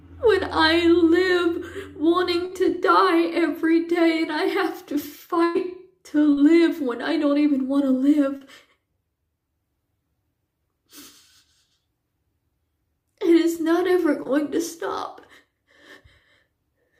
when I live wanting to die every day and I have to fight to live when I don't even want to live. It is not ever going to stop.